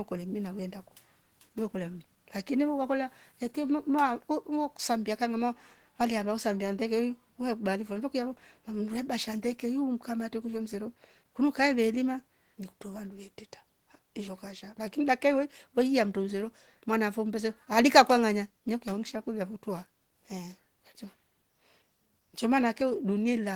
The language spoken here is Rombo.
ukole imini na veendako ukolia mme. lakini uwakolia ikivunu nua uu- uuokusambia akangama aliorosa ndeandekeni wekubalivo ivo kialuv namundu eba shante ekeyu mkamate ukuvya msero kurukaevelima nakto wandue teta izokashaz lakini dakiwe weia ndozero maana vombezo alika akangwanya nokiaumsha kulia avutwa ehh. Chuma nakeu dunila